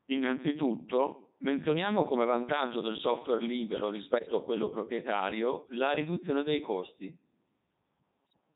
Innanzitutto, menzioniamo come vantaggio del software libero rispetto a quello proprietario la riduzione dei costi.